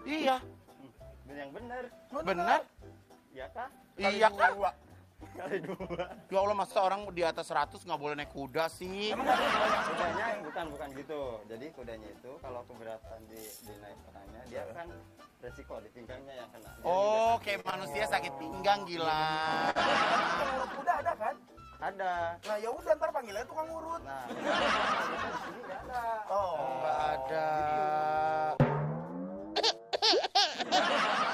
Iya. yang benar. Benar. Iya kah? Kali iya kah? Dua. Kali dua. Ya Allah masa orang di atas 100 nggak boleh naik kuda sih? kudanya bukan bukan gitu. Jadi kudanya itu kalau keberatan di, di naik kudanya dia iya. kan resiko di pinggangnya yang kena. Dia oh, kayak manusia sakit pinggang gila. Kalau kuda ada kan? Ada. Nah ya udah ntar panggilnya tukang urut. Nah, di sini nggak ada. Oh, nggak ada. Gitu.